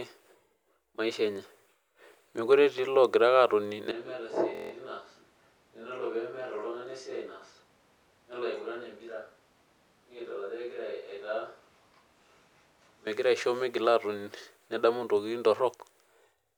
maisha enye mekute otiiblogira atoni nemeeta siatin naas nelo aiguran empira nikidola ajo kehira aitaa mekute egira atoni nedamu ntokitin torok